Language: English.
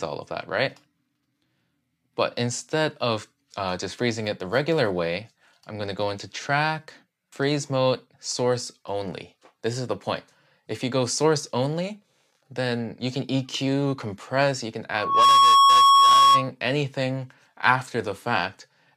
all of that, right? But instead of uh, just freezing it the regular way, I'm gonna go into track, freeze mode, source only. This is the point. If you go source only, then you can EQ, compress, you can add whatever effects, routing, anything after the fact,